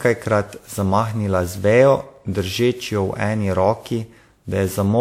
nekajkrat zamahnila z vejo, držeč jo v eni roki, da je